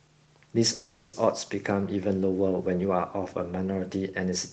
these odds become even lower when you are of a minority ethnicity